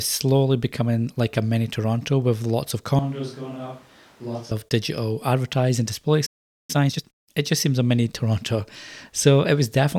slowly becoming like a mini Toronto with lots of condos going up, lots of digital advertising, display signs. Just it just seems a mini Toronto. So it was definitely